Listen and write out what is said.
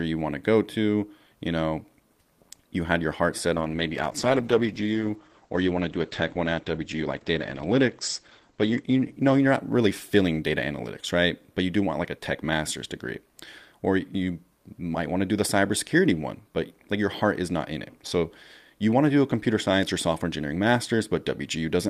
you want to go to, you know, you had your heart set on maybe outside of WGU, or you want to do a tech one at WGU like data analytics, but you, you know you're not really feeling data analytics, right? But you do want like a tech master's degree. Or you might want to do the cybersecurity one, but like your heart is not in it. So you want to do a computer science or software engineering master's, but WGU doesn't